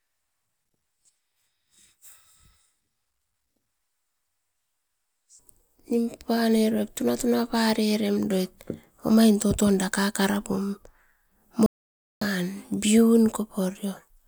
nim panoip tuna tuna pure remait omain toton era kakara pum. kan, biun koporio,